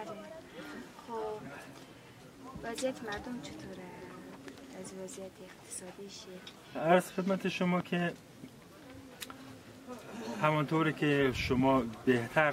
خب، وضعیت مردم چطوره از وضعیت اقتصادیش خدمت شما که همانطور که شما بهتر